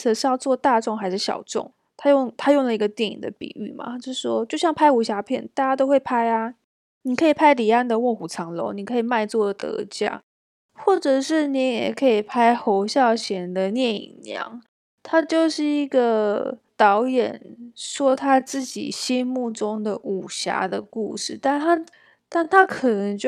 是要做大众还是小众？”他用他用了一个电影的比喻嘛，就是说就像拍武侠片，大家都会拍啊。你可以拍李安的《卧虎藏龙》，你可以卖座得奖，或者是你也可以拍侯孝贤的《聂隐娘》。他就是一个导演说他自己心目中的武侠的故事，但他但他可能就